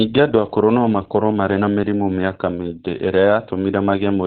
Ningĩ andũ akũrũ no makorũo marĩ na mĩrimũ mĩaka mingĩ ĩrĩa yatũmire magĩe